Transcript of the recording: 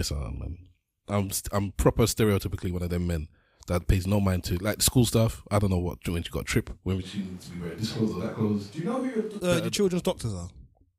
out, on, man. I'm st- I'm proper stereotypically one of them men that pays no mind to like school stuff. I don't know what when she got a trip, when she needs to be wearing this clothes or that clothes. Do you know who your uh, your children's doctors are?